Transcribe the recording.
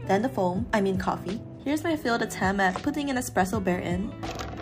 then the foam, I mean coffee. Here's my failed attempt at putting an espresso bear in.